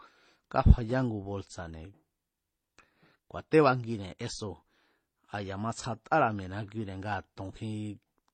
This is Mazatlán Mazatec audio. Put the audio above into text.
káyá ngu bolsa̱ne̱ ku̱a̱tébangine̱ eso̱ a̱ ya̱ matsjatára̱ mi̱e̱ ni̱akuine̱ nga to̱n kji